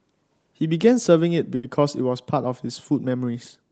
he began serving it because it was part of his food memories